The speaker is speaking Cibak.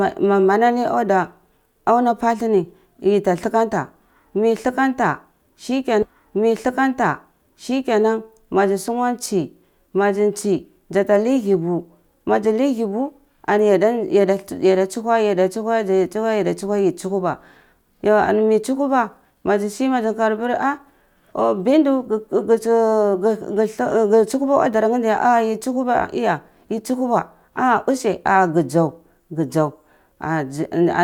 ma mana neh auda auna pathlo neh ya ta thakanta meh thlekanta shikenan maza sunwa thsi mazi thsi zata nai hybu ma zi nei hybu ani yeda thsuhe yeda thsuhe yeda thsune yi thsuhuba yu ani mai thsuhuba mazi si za karba ah bindo gi thsuhuba audarni nei ya a yi thsububa iya yi thsuhuba iya useh a ga zau ga zau a